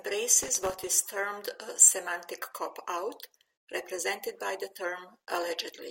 embraces what is termed a "semantic cop-out", represented by the term "allegedly".